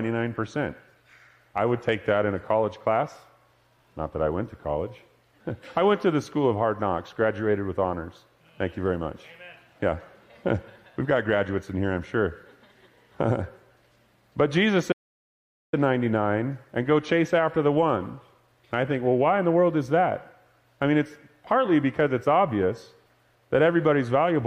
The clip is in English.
99%. I would take that in a college class. Not that I went to college. I went to the School of Hard Knocks, graduated with honors. Thank you very much. Amen. Yeah. We've got graduates in here, I'm sure. but Jesus says, the 99 and go chase after the one. And I think, well, why in the world is that? I mean, it's partly because it's obvious that everybody's valuable,